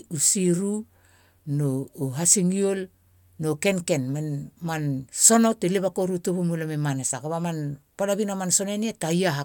u siru nu u hasingiol nu ken- ken. nonei man sono ti leba koru tubumulam i manasa koba man palabi na man sono ni e taia